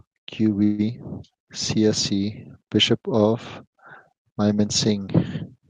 Kubi, csc, Bishop of Mymensingh.